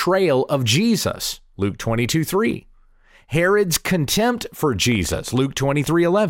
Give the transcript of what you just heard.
betrayal of Jesus, Luke 22 3. Herod's contempt for Jesus, Luke 23 11.